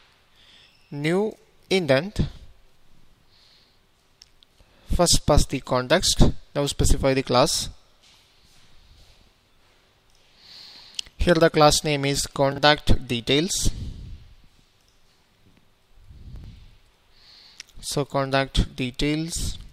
new intent. First pass the context, now specify the class. Here the class name is contact details. so contact details